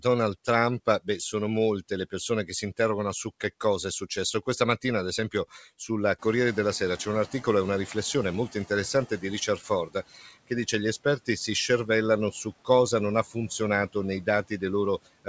Donald Trump, beh, sono molte le persone che si interrogano su che cosa è successo. Questa mattina, ad esempio, sul Corriere della Sera c'è un articolo e una riflessione molto interessante di Richard Ford che dice gli esperti si scervellano su cosa non ha funzionato nei dati dei loro